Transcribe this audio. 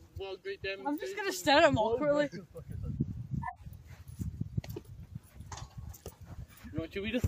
what a great demonstration. I'm just gonna stare at him awkwardly. Don't you be